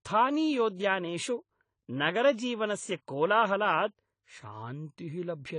स्थानीयोद्यानेषु नगरजीवनस्य कोलाहलात् शान्तिः लभ्यते।